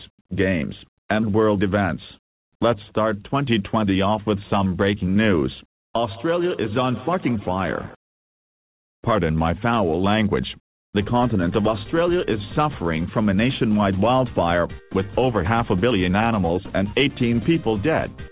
games, and world events. Let's start 2020 off with some breaking news. Australia is on fucking fire. Pardon my foul language. The continent of Australia is suffering from a nationwide wildfire, with over half a billion animals and 18 people dead.